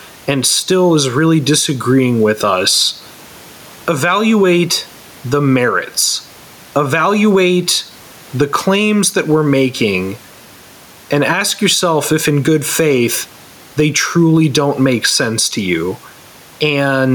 and still is really disagreeing with us, evaluate the merits, evaluate the claims that we're making, and ask yourself if, in good faith, they truly don't make sense to you. And